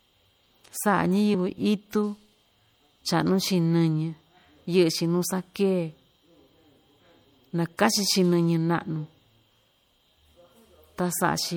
saꞌa ñayɨvɨ itu, chaꞌnu‑chi nɨñɨ yɨꞌɨ‑chi nuu sakee, nakachin‑chi nɨñɨ naꞌa‑nu ta saꞌa‑chi